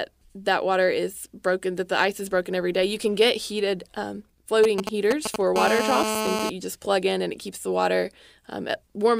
that water is broken, that the ice is broken every day. You can get heated um, floating heaters for water troughs, things that you just plug in and it keeps the water um, warm